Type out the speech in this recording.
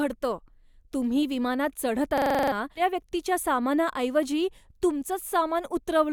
घडतं. तुम्ही विमानात चढत असताना व्यक्तीच्या सामनाऐवजी तुमचंच सामान उतरवलं.